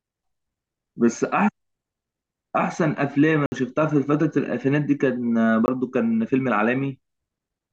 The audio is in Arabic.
بس أح احسن افلام انا شفتها في فتره الالفينات دي كان آه، برضو كان فيلم العالمي